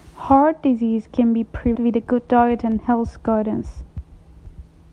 Heart disease can be prevented with a good diet and health guidance.